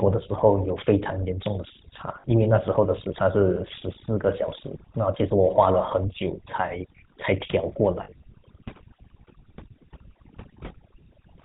国的时候，有非常严重的时差，因为那时候的时差是十四个小时。那其实我花了很久才才调过来。